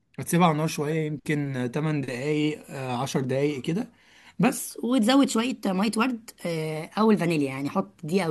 هتسيبه على النار شويه يمكن 8 دقائق 10 دقائق كده بس وتزود شويه ميه ورد آه، او الفانيليا يعني حط دي او